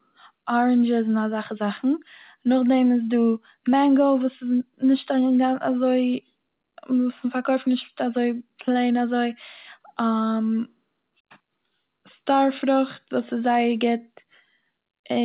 אראנדשעס און אזאכע זאכן, נאכדעם איז דא מענגא וואס איז נישט וואס מ'פארקויפט נישט אזוי פלעין אזוי, סטאר פרוכט דאס איז זייער גוט,